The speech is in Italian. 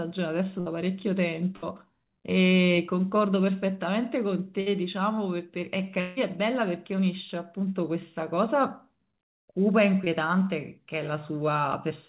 stagione adesso da parecchio tempo e concordo perfettamente con te, diciamo, per- per- è carina, è bella perché unisce appunto questa cosa cupa e inquietante che è la sua